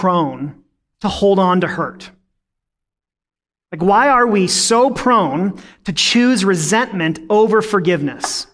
prone to hold on to hurt? Like, why are we so prone to choose resentment over forgiveness?